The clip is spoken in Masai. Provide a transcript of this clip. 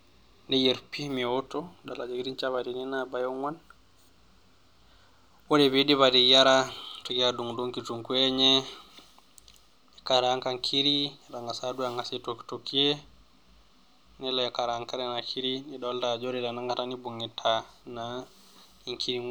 , neyier pi meoto , idol ajo ketii nchapatini nabaya ongwan . Ore piidip ateyiera , nitoki adungdung kitunguu enye , nikaranka nkiri, etangasa duo angas aitokitokie , nelo aikaranka nena kiri, nidolta ajo ore tenakata nibungita naa enkiringo